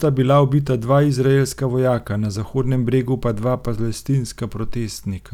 sta bila ubita dva izraelska vojaka, na Zahodnem bregu pa dva palestinska protestnika.